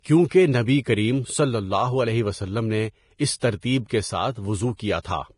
کیونکہ نبی کریم صلی اللہ علیہ وسلم نے اس ترتیب کے ساتھ وضوء کیا تھا۔